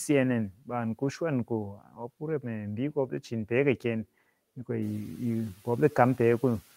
tcnn, ɓe an ku shwan ku mop ku rep membii ku mop ɗi cin pee kɨkyeen. Ɓe kwee, yi ku mop ɗi kam pee ku